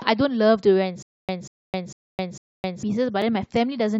i don't love durians pieces but then my family doesn't